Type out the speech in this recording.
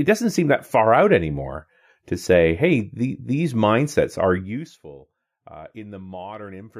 it doesn't seem that far out anymore to say, hey, the, these mindsets are useful uh, in the modern